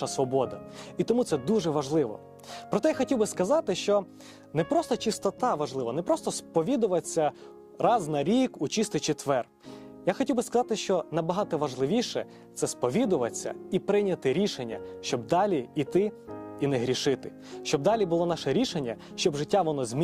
свобода. І тому це дуже важливо. Проте я хотів би сказати, що не просто чистота важлива, не просто сповідуватися раз на рік у чистий четвер. Я хотів би сказати, що набагато важливіше це сповідуватися і прийняти рішення, щоб далі йти і не грішити, щоб далі було наше рішення, щоб життя воно